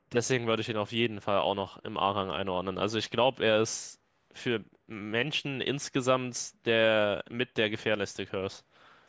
deswegen würde ich ihn auf jeden Fall auch noch im A-Rang einordnen. Also ich glaube, er ist für Menschen insgesamt der mit der gefährlichste Curse.